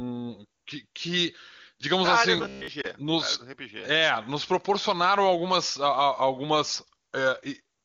um que, que digamos da assim, RPG, nos é nos proporcionaram algumas algumas é,